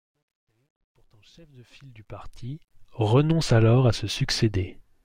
Beckstein, pourtant chef de file du parti, renonce alors à se succéder.